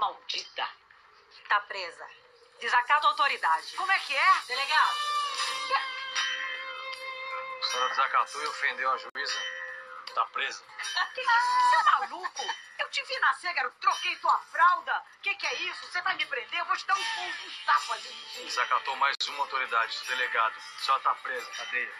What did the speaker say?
Maldita. Tá presa. Desacato a autoridade. Como é que é? Delegado. A senhora desacatou e ofendeu a juíza. Tá presa. Que Você é maluco? Eu te vi nascer, garoto. Troquei tua fralda. Que que é isso? Você vai me prender? Eu vou te dar um, pouco um tapa ali. Desacatou mais uma autoridade, delegado. A senhora tá presa. Cadeia.